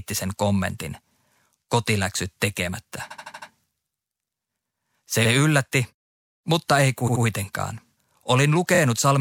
kriittisen kommentin. Kotiläksyt tekemättä. Se yllätti, mutta ei kuitenkaan. Olin lukenut